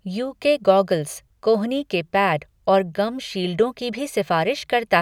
you K goggles, कोहनी के pad और गम शील्डों की भी सिफ़ारिश करता